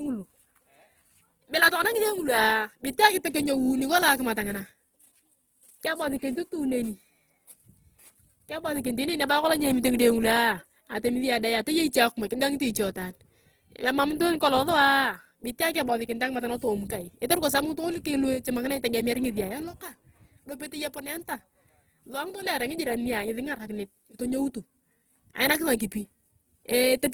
ngulu bila tokona ngide ngulua bitang pe kenyeuni tokona akimat ngina. Kebosikinit tu neni kebosikinit neni kerai kolong nyemito ngide ngulua atoyea ayong dengea toyei cha akimuj kigangite iche taan eman tani kolong sua bitang kebosikinit akimat ngina toomi kai kotere ngitunga lukeny luechamikina itegemiarit ngesi eloka dopetei eponeaneta sua ngitunga lua aria ngijiraninia ngesi kingarakinit etonyoutu ainakisi ngakipi eteperikisi